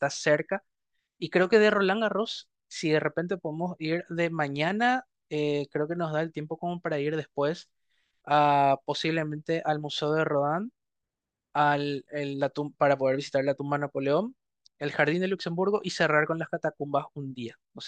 cerca Y creo que de Roland Garros, si de repente podemos ir de mañana, eh, creo que nos da el tiempo como para ir después a, posiblemente al Museo de Rodin al, el- la tum- para poder visitar la tumba de Napoleón, el Jardín de Luxemburgo y cerrar con las catacumbas un día. No